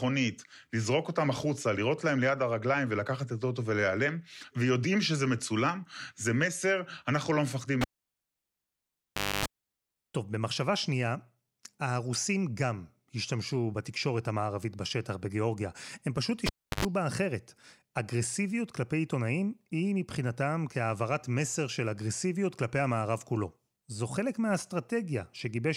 מהמכונית, לזרוק אותם החוצה, לראות להם ליד עד הרגליים ולקחת את אוטו ולהיעלם, ויודעים שזה מצולם, זה מסר, אנחנו לא מפחדים טוב, במחשבה שנייה, הרוסים גם השתמשו בתקשורת המערבית בשטח בגיאורגיה, הם פשוט בה אחרת. אגרסיביות כלפי עיתונאים היא מבחינתם כהעברת מסר של אגרסיביות כלפי המערב כולו. זו חלק מהאסטרטגיה שגיבש